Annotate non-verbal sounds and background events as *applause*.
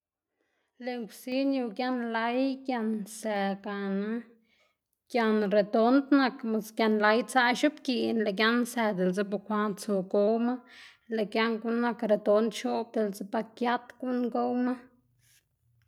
lën kwsin yu gian lay, gian nsë gana gian redond nak *unintelligible* gian lay tsaꞌ x̱ubgiꞌn, lëꞌ gian nsë diꞌlse bukwaꞌn tsu gowma, lëꞌ gian guꞌn nak redond x̱oꞌb diꞌltse ba giat guꞌn gowma. *noise*